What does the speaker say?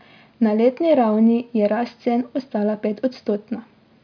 Na letni ravni je rast cen ostala petodstotna.